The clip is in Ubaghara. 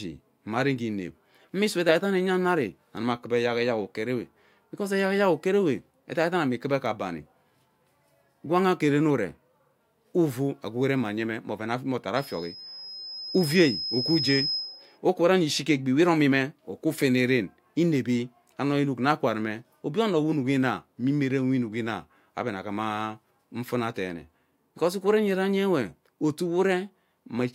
iship mari ighe inep imisu edaidene enya ano eri anuma kuva eyak eyak uket ewe because eyak eyak uket ewe evak eme ikuva gee abani gwangha ke ven uree uvuu agwugere ema ayeme oveva me otari afioghi ivei nkwa uje ukwa ranye ishi gee egbi we iromime ukwa ufene ren inevi ano unuk una mma imieren we inuk uma ebe una aghama ufuna deene because ike urenye ranyewe otu we uree ama eche